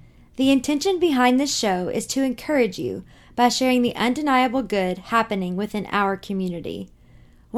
The intention behind this show is to encourage you by sharing the undeniable good happening within our community. One